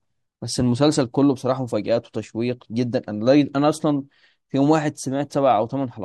بس المسلسل كله بصراحه مفاجآت وتشويق جدا انا لا- انا اصلا في يوم واحد سمعت سبع او ثمان